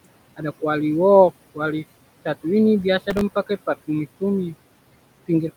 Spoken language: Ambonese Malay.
Ada kuali wok. Kuali satu ini biasa dong pake par tumis-tumis.